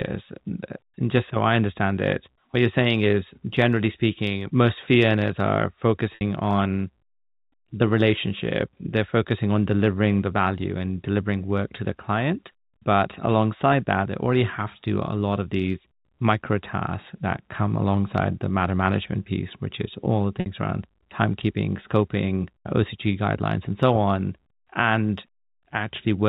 this, and just so I understand it, what you're saying is generally speaking, most fee earners are focusing on the relationship. They're focusing on delivering the value and delivering work to the client. But alongside that, they already have to do a lot of these micro tasks that come alongside the matter management piece, which is all the things around timekeeping, scoping, OCG guidelines, and so on. And actually